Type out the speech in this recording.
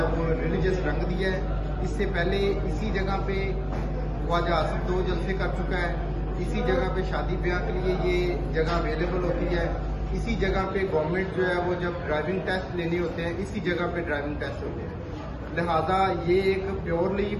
है वो रिलीजियस रंग दिया है इससे पहले इसी जगह पे ख्वाजा आसफ दो जलसे कर चुका है इसी जगह पे शादी ब्याह के लिए ये जगह अवेलेबल होती है इसी जगह पे गवर्नमेंट जो है वो जब ड्राइविंग टेस्ट लेने होते हैं इसी जगह पे ड्राइविंग टेस्ट होते हैं लिहाजा ये एक प्योरली